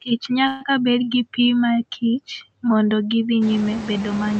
kich nyaka bed gi pi makichr mondo gidhi nyime bedo